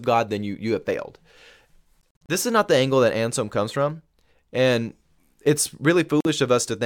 God, then you, you have failed. This is not the angle that Anselm comes from. And it's really foolish of us to